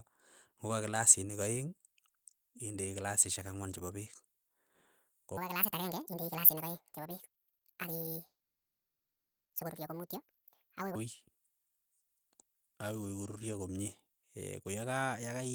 ng'o ka kilasinik aeng' indei kilasishek ang'wan chepo peek, ng'oka kilasit akeng'e indei kilasinik aeng' chepo peek, akii sokoruryo komutio akoi koi akoi koi koruryo komie koyaka yakai